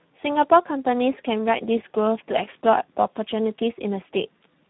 Singapore companies can ride this growth to explore opportunities in the state